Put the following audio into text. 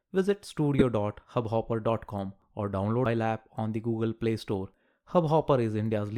visit studio.hubhopper.com or download mobile app on the Google Play Store. Hubhopper is India's